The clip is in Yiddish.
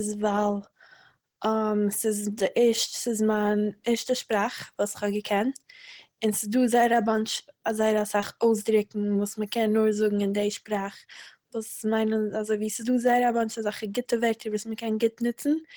ווייל ס'איז די ערשט- ס'איז מיין ערשטע שפראך וואס כ'האב געקענט, און ס'איז דא זייער א באנטש, זייער אסאך אויסדריקן וואס מ'קען נאר זאגן אין די שפראך וואס מיינען אזויווי ס'איז דא זייער א באנטש גוטע ווערטער וואס מ'קען גוט ניצן,